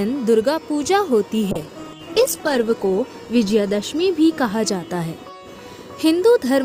दिन दुर्गा पूजा होती है इस पर्व को विजयादशमी भी कहा जाता है हिंदू धर्म